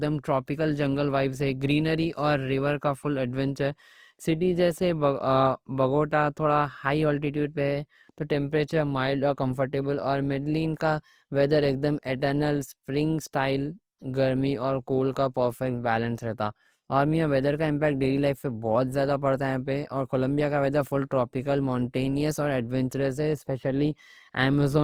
جنگل وائب سے گرینری اور ریور کا فل ایڈونچر ہے۔ سٹی جیسے بگوٹا تھوڑا ہائی آلٹیٹیوٹ پہ ہے، تو ٹیمپریچر مائلڈ اور کمفورٹیبل۔ اور میڈلین کا ویڈر ایک دم ایٹرنل سپرنگ سٹائل، گرمی اور کول کا پرفیکٹ بیلنس رہتا۔ میہ ویڈر کا ایمپیکٹ ڈیلی لائف پہ بہت زیادہ پڑتا ہے، اور کولمبیا کا ویڈر فل ٹروپیکل مانٹینیس اور ایڈونچرز ہے، اسپیشلی ایمازون